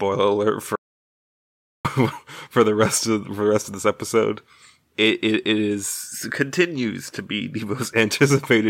alert for for the rest of for the rest of this episode. It, it, it is continues to be the most anticipated